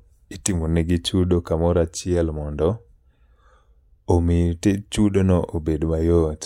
itimonegi chudo kamorachiel mondo omi tij chudono obed mayot.